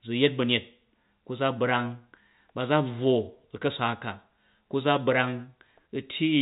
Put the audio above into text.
zu̱ yet ba̱nyet, ku̱ za brang ba za bvwo u̱ ka̱sa ka, ku̱ za brang u̱ tyyi